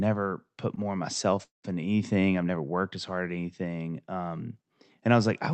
never put more myself into anything i've never worked as hard at anything um, and i was like i